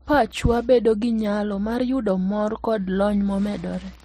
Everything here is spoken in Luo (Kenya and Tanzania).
pachwa bedo gi nyalo mar yudo mor koda lony momedore.